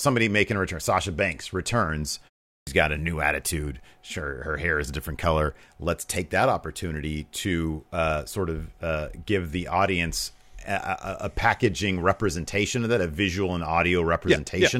somebody making a return. Sasha Banks returns. She's got a new attitude. Sure, her hair is a different color. Let's take that opportunity to uh, sort of uh, give the audience a, a, packaging representation of that, a visual and audio representation